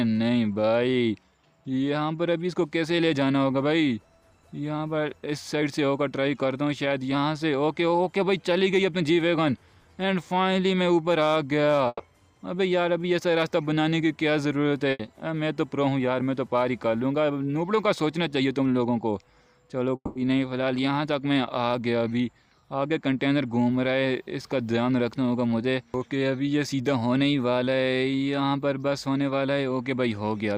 नहीं भाई यहाँ पर अभी इसको कैसे ले जाना होगा भाई यहाँ पर इस साइड से होकर ट्राई करता हूँ शायद यहाँ से ओके ओके भाई चली गई अपने जी वेगन एंड फाइनली मैं ऊपर आ गया अबे यार अभी ऐसा रास्ता बनाने की क्या ज़रूरत है आ, मैं तो प्रो हूँ यार मैं तो पार ही कर लूँगा नूबड़ों का सोचना चाहिए तुम लोगों को चलो कोई नहीं फ़िलहाल यहाँ तक मैं आ गया अभी आगे कंटेनर घूम रहा है इसका ध्यान रखना होगा मुझे ओके अभी ये सीधा होने ही वाला है यहाँ पर बस होने वाला है ओके भाई हो गया